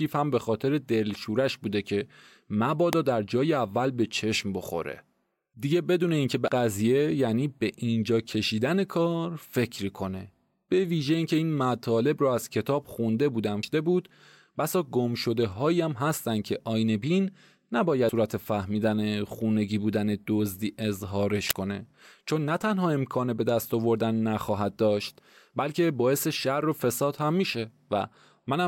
کیف هم به خاطر دلشورش بوده که مبادا در جای اول به چشم بخوره دیگه بدون اینکه به قضیه یعنی به اینجا کشیدن کار فکری کنه به ویژه اینکه این مطالب رو از کتاب خونده بودم نوشته بود بسا گم شده هایی هم هستن که آینه بین نباید صورت فهمیدن خونگی بودن دزدی اظهارش کنه چون نه تنها امکان به دست آوردن نخواهد داشت بلکه باعث شر و فساد هم میشه و منم